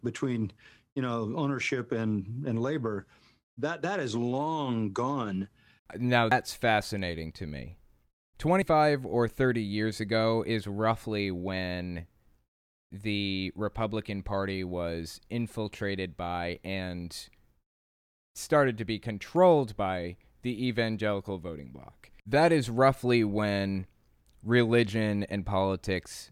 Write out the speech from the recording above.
between, you know, ownership and, and labor. That, that is long gone. Now, that's fascinating to me 25 or 30 years ago is roughly when the Republican Party was infiltrated by and started to be controlled by the evangelical voting bloc. That is roughly when religion and politics